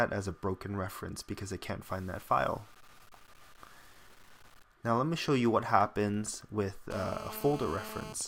that as a broken reference because I can't find that file. Now let me show you what happens with uh, a folder reference.